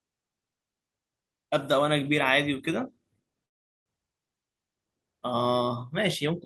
ابدا وانا كبير عادي وكده اه ماشي ممكن